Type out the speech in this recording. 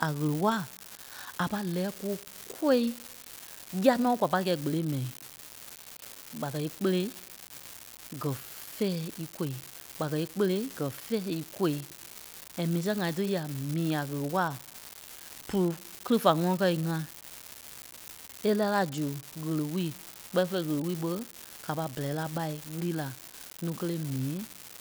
a ɣele-waa a pâi lɛɛ kúkôi ya nɔ́ ɓé kwa pai kɛ́ kpele mɛ́i. ɓa kɛ́ íkpele gɛ̀ fɛ̃ɛ íkôi, ɓa kɛ́ íkpele gɛ̀ fɛ̃ɛ ikôi and mii sɛŋ ŋai tí ya mii a ɣele-waa púlu-kili fá ŋɔnɔ kɛ́ í ŋa è lɛɛ la zu ɣele-wée kpɛ́ni fêi ɣele-wee ɓé a pâi ɓɛrɛi la ɓai ɣili la núu kélee è mii